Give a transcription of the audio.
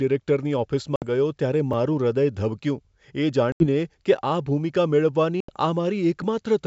ડિરેક્ટરની ઓફિસમાં ગયો ત્યારે મારું હૃદય ધબક્યું, એ જાણીને કે આ ભૂમિકા મેળવવાની આ મારી એકમાત્ર